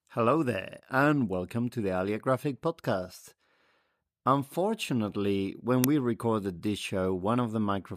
Hello there, and welcome to the ALIA Graphic Podcast. Unfortunately, when we recorded this show, one of the